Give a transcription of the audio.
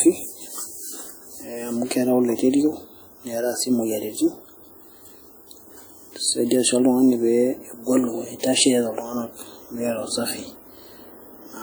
amu keari oloirerio neari sii imoyaritin, nisaidia sii oltung'ani pee eitashe tiatua iltung'ana amu keata usafi